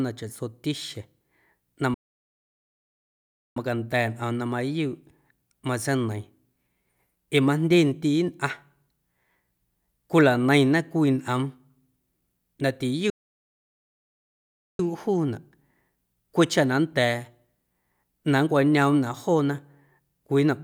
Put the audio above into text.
na chaꞌtsoti xjeⁿ na macanda̱ ñꞌoom na mayuuꞌ matseineiiⁿ ee majndyendiiꞌ nnꞌaⁿ cwilaneiⁿna cwii ñꞌoom na tiyuuꞌ juunaꞌ cweꞌ chaꞌ na nnda̱a̱ na nncwañoomꞌnaꞌ joona cwii nnom